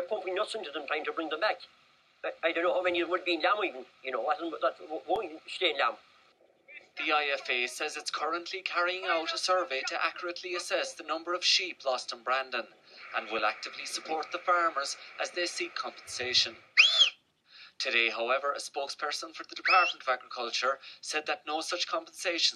pumping nuts into them, trying to bring them back. I, I don't know how many of them would be in even, you know, that, that won't stay in Lamb. The IFA says it's currently carrying out a survey to accurately assess the number of sheep lost in Brandon and will actively support the farmers as they seek compensation. Today, however, a spokesperson for the Department of Agriculture said that no such compensation